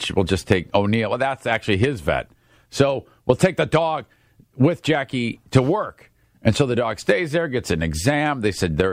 we'll just take O'Neil. Well, that's actually his vet. So we'll take the dog with Jackie to work. And so the dog stays there, gets an exam. They said there